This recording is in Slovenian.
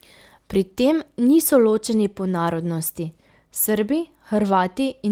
Pri tem niso ločeni po narodnosti, Srbi, Hrvati